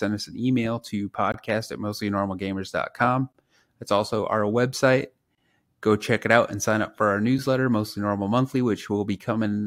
send us an email to podcast at mostlynormalgamers.com. That's also our website. Go check it out and sign up for our newsletter, Mostly Normal Monthly, which will be coming